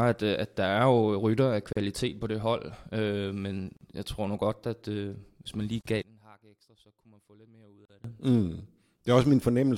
at, at der er jo rytter af kvalitet på det hold, øh, men jeg tror nu godt, at øh, hvis man lige gav den hak ekstra, så kunne man få lidt mere ud af det. Mm. Det er også min fornemmelse,